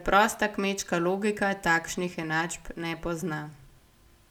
Preprosta kmečka logika takšnih enačb ne pozna.